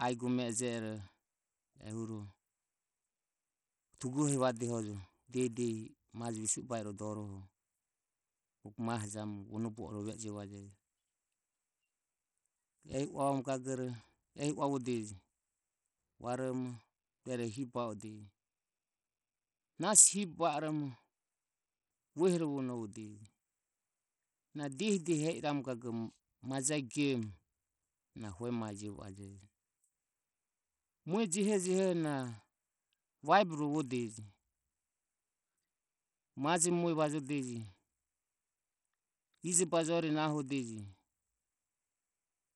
gome e jero tugohevadeje diehi majo visue ba irodoho bogo maho jamu vonoro o rove ejeve ehi uavamu gagoro ehi uavodeje uaromo nahi hibe va oromo vuehorovonovodeje. Na diehi diehi e iramu gagoro majae gemu na hue mae jevo a jejo mue jehojeho vaeberovodeje majo mue vajodeje ijobaje ore nahodeje